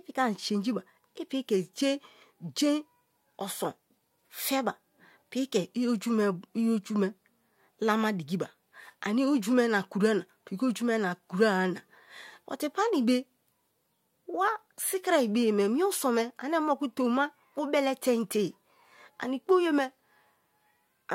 piki ani changi ba i piki ke jein jein oson peba, piki kei oju me lama dikiba ani oju me na kura na piki oju me na kura-a na put pani be ira sikirie be ye me mi oson me ane moku tomi ma bubele tein te ye ani kpo ye me